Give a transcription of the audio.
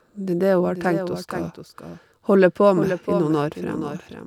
Det er det hun har tenkt hun skal holde på med i noen år